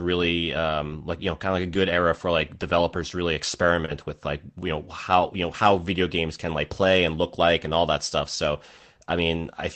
really um, like you know kind of like a good era for like developers to really experiment with like you know how you know how video games can like play and look like and all that stuff. So I mean, I